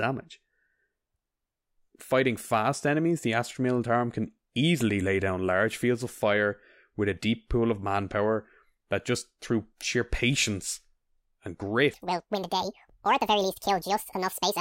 damage. Fighting fast enemies, the Astromilitarum can easily lay down large fields of fire with a deep pool of manpower that just through sheer patience and grit will win the day or at the very least kill just enough space